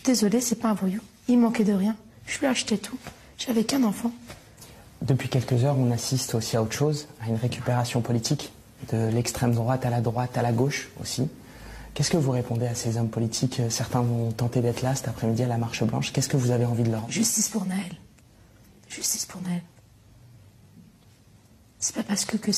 désolée, c'est pas un voyou. Il manquait de rien. Je lui achetais tout. J'avais qu'un enfant. Depuis quelques heures, on assiste aussi à autre chose, à une récupération politique de l'extrême droite à la droite, à la gauche aussi. Qu'est-ce que vous répondez à ces hommes politiques Certains vont tenter d'être là cet après-midi à la Marche Blanche. Qu'est-ce que vous avez envie de leur Justice pour Naël. Justice pour Naël. C'est pas parce que,